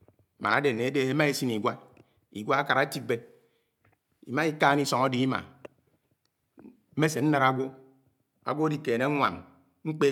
mana ade ne'de emá esin igwa, igwa akara atibẽ, imaa ikána isong ade imaa mmese nlád agwo agwo adi kénẽ añwám, nkpe